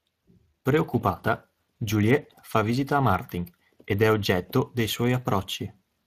Preoccupata, Julie fa visita a Martin, ed è oggetto dei suoi approcci.